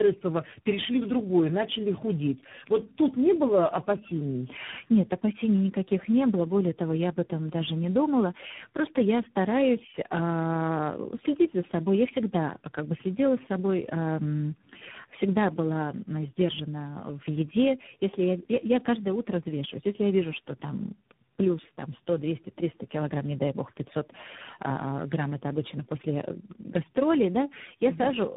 стрессового перешли в другое, начали худеть. Вот тут не было опасений? Нет, опасений никаких не было. Более того, я об этом даже не думала. Просто я стараюсь э, следить за собой. Я всегда как бы следила за собой, э, всегда была сдержана в еде. Если я, я, я каждое утро взвешиваюсь, если я вижу вижу, что там плюс там 100, 200, 300 килограмм, не дай бог, 500 э, а, грамм, это обычно после гастролей, да, я угу. сразу